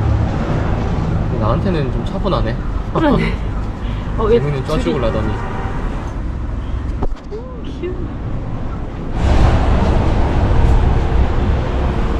나한테는 좀 차분하네 그러네 어, 재민이 쪄죽을 하더니